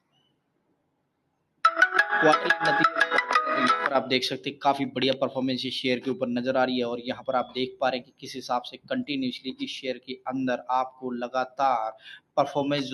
quarter नदी यहाँ पर आप देख सकते हैं काफ़ी बढ़िया परफॉर्मेंस इस शेयर के ऊपर नज़र आ रही है और यहाँ पर आप देख पा रहे हैं कि किस हिसाब से कंटिन्यूसली इस शेयर के अंदर आपको लगातार परफॉर्मेंस जो